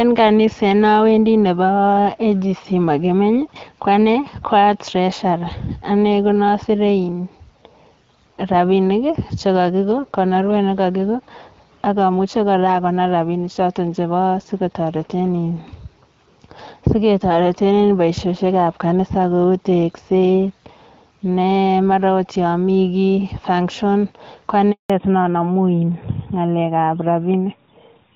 En kanisa ne awendi nebo AGC Makimeny ko ane ko aa treasurer ane ko ne asere in rabinik che kakiko konorwe ne kakiko akamuche kora akonor rabinichoto chebo sikutoreten in, siketoreten en boishoshekab kanisa cheu tekset, ne mara oot yami kii function ko anendet ne anamu in ng'alekab rabinik